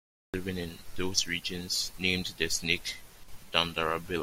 living in those regions named the snake "Dandarabilla".